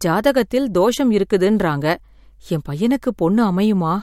ஜாதகத்தில் தோஷம் இருக்குதுன்றாங்க, என் பையனுக்கு பொண்ணு அமையுமா?